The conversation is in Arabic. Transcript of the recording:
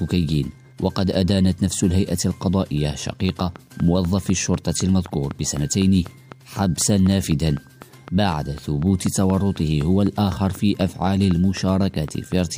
الكوكايين وقد أدانت نفس الهيئة القضائية شقيقة موظف الشرطة المذكور بسنتين حبسا نافذا بعد ثبوت تورطه هو الآخر في أفعال المشاركة في